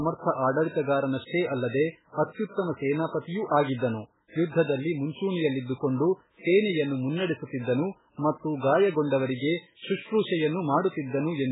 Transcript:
ಸಮರ್ಥ ಆಡಳಿತಗಾರನಷ್ಟೇ ಅಲ್ಲದೇ, ಅತ್ಯುತ್ತಮ ಸೇನಾಪತಿಯೂ ಆಗಿದ್ದನು, ಯುದ್ಧದಲ್ಲಿ ಮುಂಚೂಣಿಯಲ್ಲಿದ್ದುಕೊಂಡು ಸೇನೆಯನ್ನು ಮುನ್ನಡೆಸುತ್ತಿದ್ದನು ಮತ್ತು ಗಾಯಗೊಂಡವರಿಗೆ ಶುಶ್ರೂಷೆಯನ್ನೂ ಮಾಡುತ್ತಿದ್ದನು